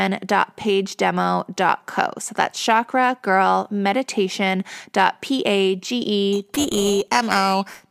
chakragirlmeditation.pagedemo.co. So that's